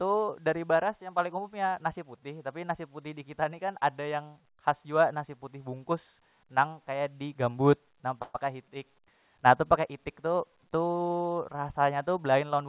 ngitu dari baras yang paling kuhupnya nasi putih tapi nasi putih di kita ni kan ada khas jua nasi putih bungkus nang kaya di gambut nang pakai hitik na tu pakai itik tu tu rasanya tu belain lawan